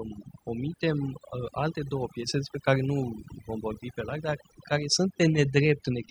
um, omitem uh, alte două piese despre care nu vom vorbi pe larg, dar care sunt pe nedrept